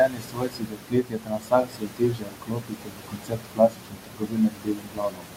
svojci deklet, je transakcijo težje vklopiti v koncept klasične trgovine z belim blagom.